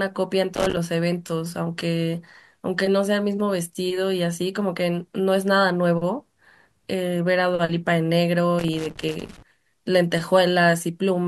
una copia en todos los eventos, aunque, aunque no sea el mismo vestido y así, como que n- no es nada nuevo. eh, ver a Dua Lipa en negro y de que lentejuelas y plumas,